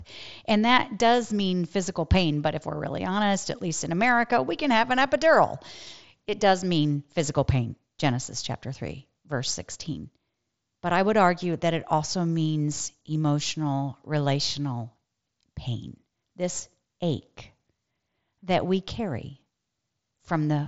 And that does mean physical pain, but if we're really honest, at least in America, we can have an epidural. It does mean physical pain. Genesis chapter 3, verse 16. But I would argue that it also means emotional, relational pain, this ache that we carry from the